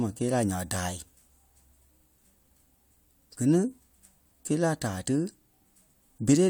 maa kee laa nya ɓa daai. Gɛ ni kee laa taa ti berei